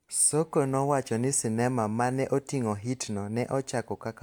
Soko nowacho ni sinema ma ne oting�o hitno ne ochako kaka